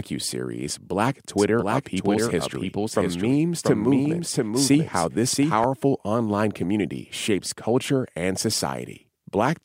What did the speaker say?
docu series Black Twitter: A People's History. From memes to movements, see how this powerful online community shapes culture and society. Black